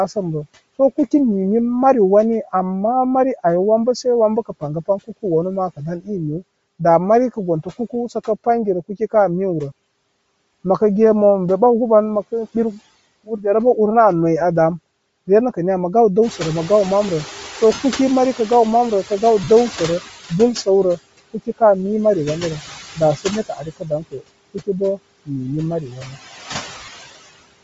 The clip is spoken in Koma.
yasənnə so kuki mi min mari wani ama mari ay wanbə se wanbə kə pangə pay kuku wanu ma dayi miw da mari kə gontə kuku sə pangirə kuki ka miwrə məkə ge mən mə ɓawgu ɓan ɓir ur derə nə urnə an noyan dam re nəkə niya mə gaw dəwsərə mə gaw mamrə so kuki mari kə gaw mamrə kə gaw dəwsərə bul səwrə kuki ka mi mari wanirə da sə nettə arikə daykə kuki bə mi min mari wani.